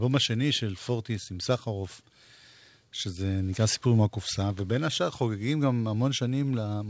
השני של פורטיס עם סחרוף, שזה נקרא סיפור מהקופסה, ובין השאר חוגגים גם המון שנים למופע